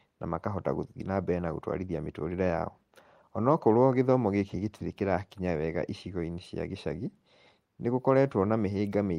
na makahota gũthiĩ na mbere na gũtwarithia mĩtũrĩre yao. Onokorwo gĩthomo gĩkĩ gĩtirĩ kĩrakinya wega icigo-inĩ cia gĩcagi, nĩgũkoretwo na mĩhĩnga